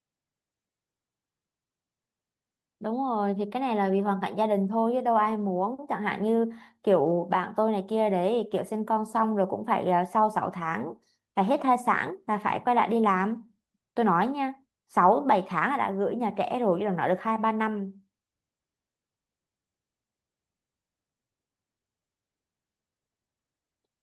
đúng rồi thì cái này là vì hoàn cảnh gia đình thôi chứ đâu ai muốn chẳng hạn như kiểu bạn tôi này kia đấy kiểu sinh con xong rồi cũng phải à, sau 6 tháng là hết thai sản là phải quay lại đi làm tôi nói nha 6 7 tháng là đã gửi nhà trẻ rồi chứ đừng nói được hai ba năm